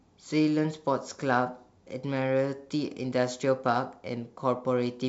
Ceylon Sports Club Admiralty Industrial Park and corporative